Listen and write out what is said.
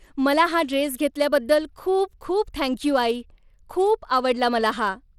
मला हा ड्रेस घेतल्याबद्दल खूप खूप थँक यू, आई! खूप आवडला मला हा.